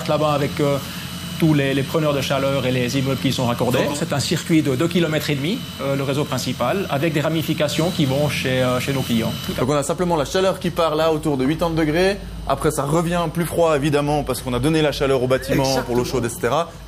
là-bas avec euh, tous les, preneurs de chaleur et les immeubles qui sont raccordés. C'est un circuit de 2,5 km, et demi, euh, le réseau principal, avec des ramifications qui vont chez, euh, chez nos clients. Donc on a simplement la chaleur qui part là autour de 80 degrés. Après, ça revient plus froid, évidemment, parce qu'on a donné la chaleur au bâtiment pour l'eau chaude, etc.